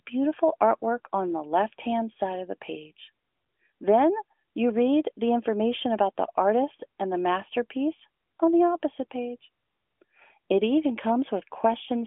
beautiful artwork on the left hand side of the page. Then you read the information about the artist and the masterpiece on the opposite page. It even comes with questions